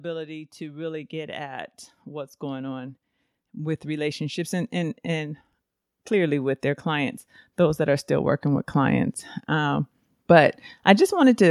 ability to really get at what's going on with relationships and, and, and clearly with their clients, those that are still working with clients. Um, but I just wanted